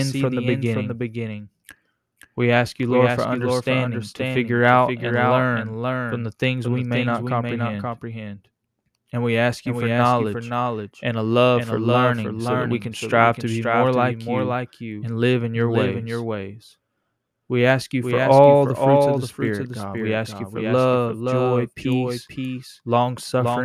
see the end from the beginning. We ask you, Lord, for understanding to figure out and learn from the things we may not comprehend. And we ask you for knowledge and a love for learning so that we can strive to be more like you and live in your ways. We ask you for all the fruits of the Spirit, God. We ask you for love, joy, peace, long